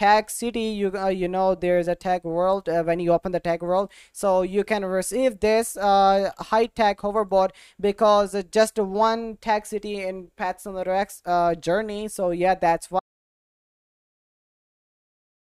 tech city. You, uh, you know, there's a tag world uh, when you open the tech world so you can receive this uh, high tech hoverboard because just one tech city in Pets on the Rex uh, journey so yeah that's why